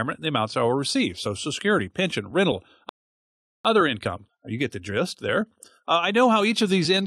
and the amounts I will receive Social Security, pension, rental, other income. You get the gist there. Uh, I know how each of these